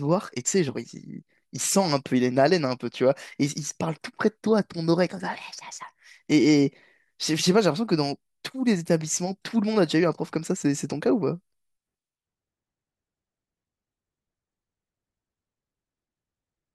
voir, et tu sais, genre, il, il- il sent un peu, il est une haleine un peu, tu vois. Et il se parle tout près de toi, à ton oreille, comme ça, Ouais, ça, ça. Et, et je sais je sais pas, j'ai l'impression que dans tous les établissements, tout le monde a déjà eu un prof comme ça, c'est c'est ton cas ou pas?